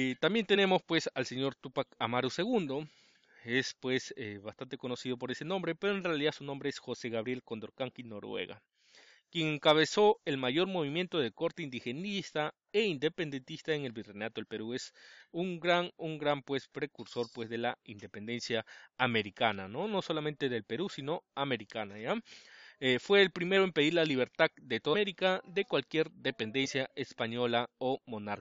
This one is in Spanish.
también tenemos pues al señor Tupac Amaru II, es pues eh, bastante conocido por ese nombre, pero en realidad su nombre es José Gabriel Condorcanqui Noruega, quien encabezó el mayor movimiento de corte indigenista e independentista en el Virreinato del Perú. Es un gran, un gran pues precursor pues de la independencia americana, ¿no? No solamente del Perú, sino americana, ¿ya? Eh, fue el primero en pedir la libertad de toda América de cualquier dependencia española o